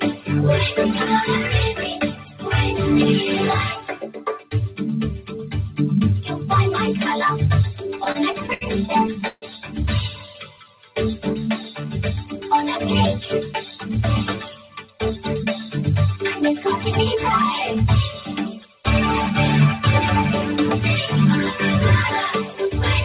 on a princess on a cake. I'm just got to